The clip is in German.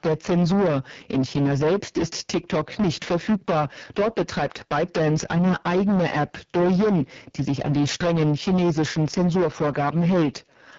der Zensur. In China selbst ist TikTok nicht verfügbar. Dort betreibt ByteDance eine eigene App, Douyin, die sich an die strengen chinesischen Zensurvorgaben hält.